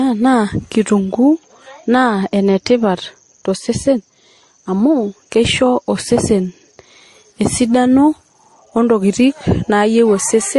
naa kitunguu naa enetipat to sesen amuu keisho osesen esidano oo intokitin naayieu osesen